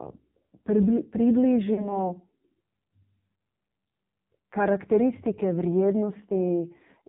približimo karakteristike vrijednosti